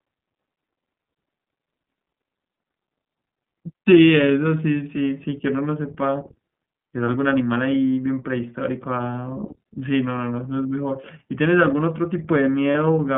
Sí, eso sí, sí, sí, que uno no sepa. Es algún animal ahí bien prehistórico. ah, Sí, no, no, no, eso es mejor. ¿Y tienes algún otro tipo de miedo,